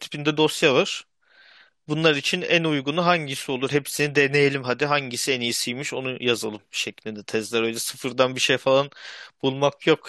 tipinde dosya var. Bunlar için en uygunu hangisi olur? Hepsini deneyelim hadi hangisi en iyisiymiş onu yazalım şeklinde tezler. Öyle sıfırdan bir şey falan bulmak yok.